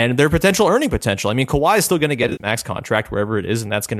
and their potential earning potential. I mean, Kawhi is still going to get his max contract wherever it is, and that's going